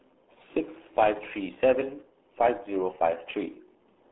six five three seven five Zero five three